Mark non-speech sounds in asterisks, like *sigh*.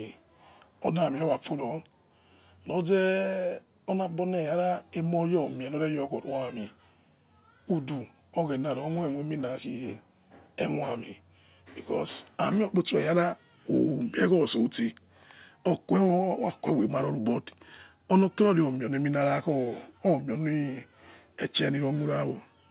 okharowa owa phoro ola, ami owa phoro loze okigbona eyara imoya mie loze oru aamin udu lore mina khi emokimin aimo okposo eyara umie khosose ukhue momoro ru but olo kerie ri ongue mio temira *hesitation* mio le eshe liso